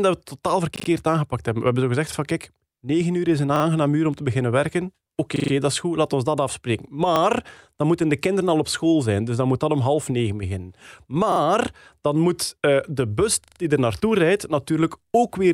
dat we totaal verkeerd aangepakt hebben. We hebben zo gezegd van, kijk, 9 uur is een aangenaam uur om te beginnen werken. Oké, dat is goed, laten we dat afspreken. Maar dan moeten de kinderen al op school zijn, dus dan moet dat om half negen beginnen. Maar dan moet eh, de bus die er naartoe rijdt natuurlijk ook weer